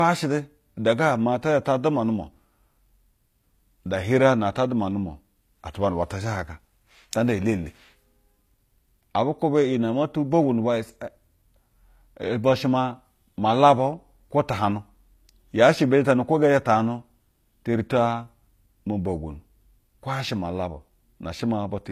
yaa she nuda ga maa ta zha ta duma n-ndumwa nu da hira na ata duma n-ndumwa atuba nu bwa to zzhaaga. Ta nda iyi-elele. Abu iyi ne ma tu bogwu atuba nu-bwa i,ɛ ishɛ malabu kwo tahajnu. Yaa she bee the tahajnu kwo ngɛɛ thel tahajnu. Ti yeri tama bogwo. Kwo yaa she malabu na shɛ maa butu